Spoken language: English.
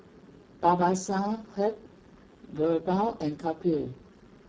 Babasaheb Birbal and Kapil